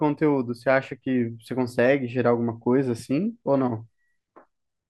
conteúdo, você acha que você consegue gerar alguma coisa assim ou não?